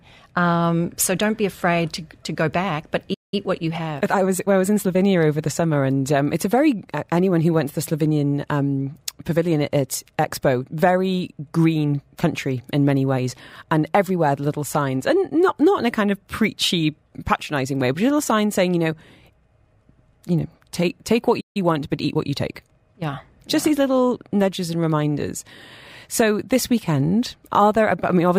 Um, so don't be afraid to, to go back, but eat what you have. I was I was in Slovenia over the summer, and um, it's a very uh, anyone who went to the Slovenian um, pavilion at Expo, very green country in many ways, and everywhere the little signs, and not not in a kind of preachy, patronising way, but little signs saying, you know, you know, take take what you want, but eat what you take. Yeah, just yeah. these little nudges and reminders. So this weekend, are there? I mean, obviously